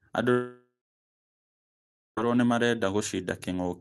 Andũ angĩkorwo nĩmarenda gũshinda kĩng'ũki